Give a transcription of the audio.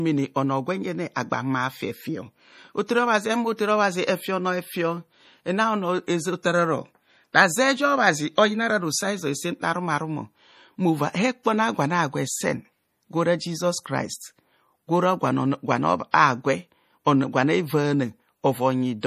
nemene onor gwen jene agba humo a’ fiefi hotere obhazi, ehumo hotere obhazi efi onor efi ena onor ozeotaoro raze ja obhazi oyina ara roso a'zoi sem rarumarum mmova hekpon a gwan a'gwen sen gwora jizos krais gwora gwan agwe gwan e vana ovonyi